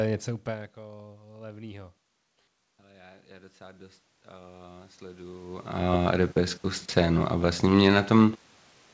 je něco úplně jako levnýho? Ale já, já docela dost uh, eh, sledu uh, eh, reperskou scénu a vlastně mě na tom